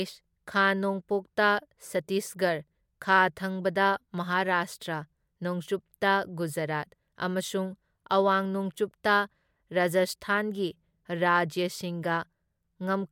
ꯈꯥ ꯅꯣꯡꯄꯣꯛꯇ ꯁꯠꯇꯤꯁꯒꯔ, ꯈꯥ ꯊꯪꯕꯗ ꯃꯍꯥꯔꯥꯁꯇ꯭ꯔ, ꯅꯣꯡꯆꯨꯞꯇ ꯒꯨꯖꯔꯥꯠ ꯑꯃꯁꯨꯡ ꯑꯋꯥꯡ ꯅꯣꯡꯆꯨꯞꯇ ꯔꯥꯖꯁꯊꯥꯟꯒꯤ ꯔꯥꯖ꯭ꯌꯁꯤꯡꯒ ꯉꯃꯈꯩ